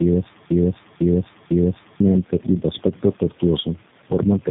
irregularmente y de aspecto tortuoso, forman